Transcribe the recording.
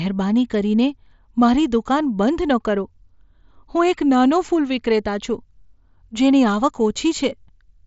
મહેરબાની કરીને મારી દુકાન બંધ ન કરો. હું એક નાનો ફૂલ વિક્રેતા છું, જેની આવક ઓછી છે.